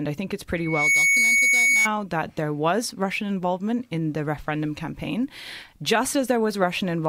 I think it's pretty well documented right now that there was Russian involvement in the referendum campaign, just as there was Russian